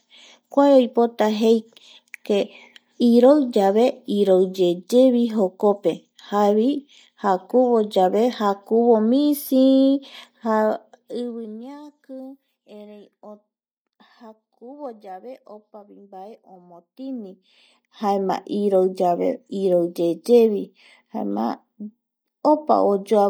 kua oipota jei que iroi yave iroiyeyevi jokope javoi jakuvo yave jakuvo misi ivi ñaki erei jakuvoyave opa mbae omotini jaema iroi yave iroiyeyevi jaema opa oyoavi